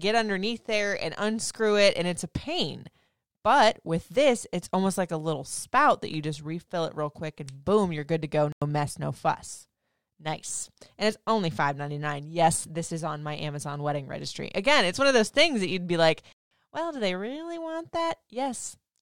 get underneath there and unscrew it, and it's a pain. But with this, it's almost like a little spout that you just refill it real quick and boom, you're good to go. No mess, no fuss. Nice. And it's only $5.99. Yes, this is on my Amazon wedding registry. Again, it's one of those things that you'd be like, well, do they really want that? Yes.